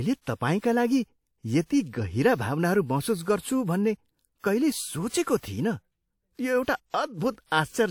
तपाईँका लागि यति गहिरा भावनाहरू महसुस गर्छु भन्ने कहिल्यै सोचेको थिइनँ। यो एउटा अद्भुत आश्चर्य